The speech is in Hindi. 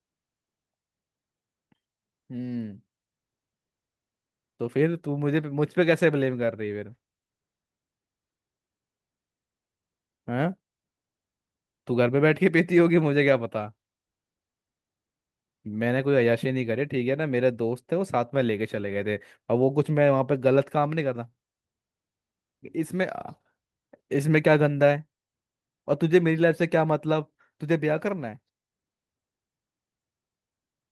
हम्म तो फिर तू मुझे मुझ पे कैसे ब्लेम कर रही है फिर हैं तू घर पे बैठ के पीती होगी मुझे क्या पता मैंने कोई अय्याशी नहीं करी ठीक है ना मेरे दोस्त थे वो साथ में लेके चले गए थे अब वो कुछ मैं वहां पे गलत काम नहीं करता इसमें इसमें क्या गंदा है और तुझे मेरी लाइफ से क्या मतलब तुझे ब्याह करना है